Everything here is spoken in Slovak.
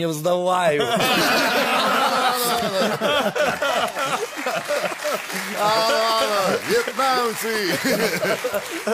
nevzdávajú. Áno, áno, Vietnamci.